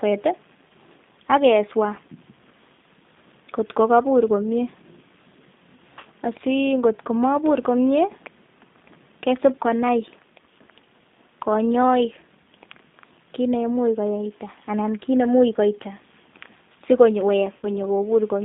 akeswa kotkokobur komie aikotko mobur komie kosib konai konyoik kiit neimuch koita asikowek kobur